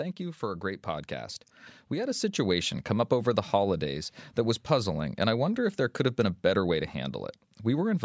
thank you for a great podcast. We had a situation come up over the holidays that was puzzling, and I wonder if there could have been a better way to handle it. We were